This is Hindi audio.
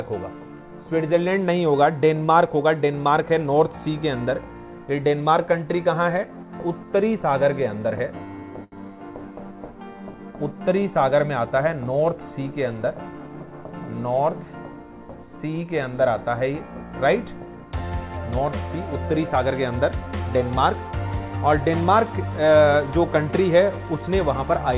होगा स्विट्जरलैंड नहीं होगा डेनमार्क होगा डेनमार्क है नॉर्थ सी के अंदर ये डेनमार्क कंट्री कहाँ है उत्तरी सागर के अंदर है उत्तरी सागर में आता है नॉर्थ सी के अंदर नॉर्थ सी के अंदर आता है ये राइट नॉर्थ सी उत्तरी सागर के अंदर डेनमार्क और डेनमार्क जो कंट्री है उसने वहाँ पर